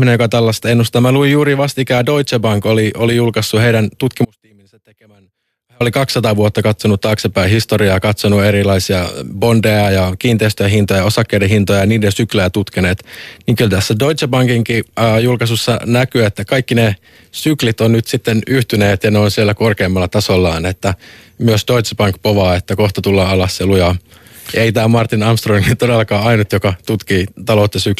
joka tällaista ennustaa. Mä luin juuri vastikään Deutsche Bank oli, oli julkaissut heidän tutkimustiiminsä oli 200 vuotta katsonut taaksepäin historiaa, katsonut erilaisia bondeja ja kiinteistöjen hintoja, osakkeiden hintoja ja niiden syklejä tutkineet. Niin kyllä tässä Deutsche Bankinkin äh, julkaisussa näkyy, että kaikki ne syklit on nyt sitten yhtyneet ja ne on siellä korkeammalla tasollaan, että myös Deutsche Bank povaa, että kohta tullaan alas se lujaa. Ei tämä Martin Armstrong todellakaan ainut, joka tutkii taloutta